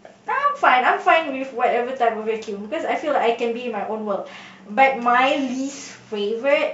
I'm fine I'm fine with whatever type of vacuum cause I feel like I can be in my own world but my least favourite